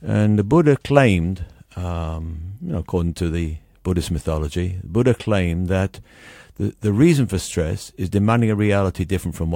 And the Buddha claimed, um, you know, according to the Buddhist mythology, Buddha claimed that the, the reason for stress is demanding a reality different from